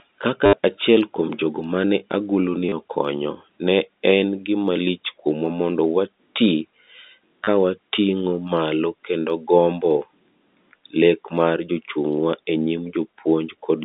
Kaka achiel kuom jogo mane aguluni okonyo, ne en gimalich kuomwa mondo watii kawating'o malo gombo lek mar jachung'nwa enyim jopuonj kod